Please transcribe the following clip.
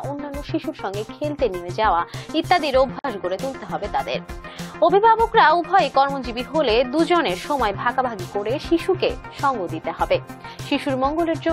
অন্যান্য শিশুর সঙ্গে খেলতে নিয়ে যাওয়া ইত্যাদির অভ্যাস গড়ে তুলতে হবে তাদের অভিভাবকরা উভয় কর্মজীবী হলে দুজনের সময় ভাগাভাগি করে শিশুকে সঙ্গ দিতে হবে শিশুর মঙ্গলের